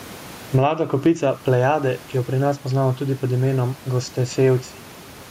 Mlada kopica Plejade, ki jo pri nas poznamo tudi pod imenom Gostosevci.